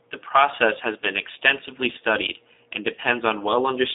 The process has been extensively studied and depends on well-understood